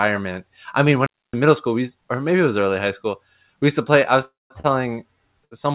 environment i mean when in middle school we used, or maybe it was early high school we used to play i was telling someone